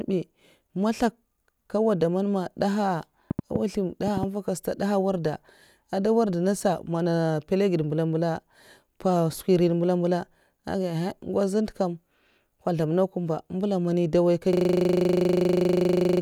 bi, mazlèk nga ngwudè man man ndèha ngozlèm ndèha unvèk stad ndèha a a warda, ndè warda nasa mana mpèna ngèd mbula mbulan mpa n skwi nri nènga mbula mbula a gèd hyuuuung ngwoz ntè kam nkozlèm nènga nkumba mbulam man èh ndè n'woy ntè